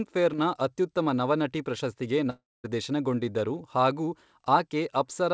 ಫಿಲ್ಮ್ಫೇರ್ನ ಅತ್ಯುತ್ತಮ ನವನಟಿ ಪ್ರಶಸ್ತಿಗೆ ನಾಮನಿರ್ದೇಶನಗೊಂಡಿದ್ದರು ಹಾಗೂ ಆಕೆ ಅಪ್ಸರಾ